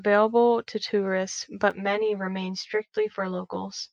available to tourists, but many remain strictly for locals.